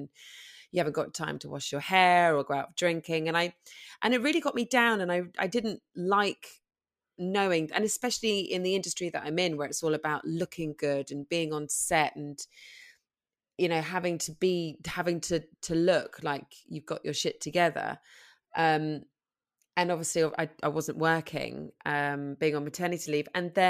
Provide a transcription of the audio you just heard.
and you haven't got time to wash your hair or go out drinking and i and it really got me down and i i didn't like knowing and especially in the industry that i'm in where it's all about looking good and being on set and you know having to be having to to look like you've got your shit together um and obviously I, I wasn't working, um, being on maternity leave. And